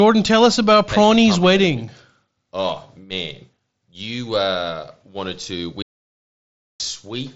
Jordan, tell us about Prawny's wedding. Oh man, you uh, wanted to sweet